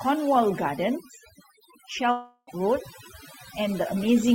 Cornwall Gardens Shelford Road and The Amazing